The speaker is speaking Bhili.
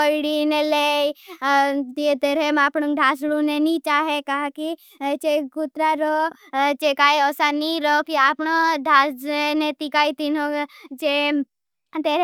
पड़ी ने ले। ती तेरेम अपनों धास ने नी चाहे, कहा की चे कुट्रा रो, चे काई असा नी रो। फी अपनों धास ने ती काई तीनों चे तेरेम